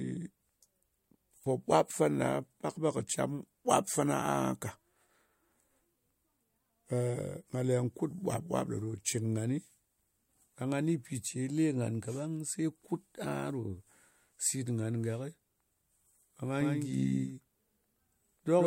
po ɓwap fan ɗa, ɓe pak, ɓe kɨ cam ɓwap fana aha ka, nga leng kùt ɓwàp-ɓwap ɗa ɗo cɨn ngani, ɓe nga ni pi ce le ngan kaɓang se kut aha ɗo sit ngan gakɨ, ɓe nga gyi, dok